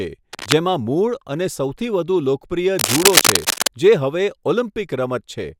છે, જેમાં મૂળ અને સૌથી વધુ લોકપ્રિય જુડો છે, જે હવે ઓલિમ્પિક રમત છે.